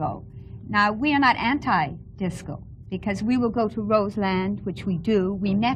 go. Now we are not anti-disco because we will go to Roseland, which we do. We met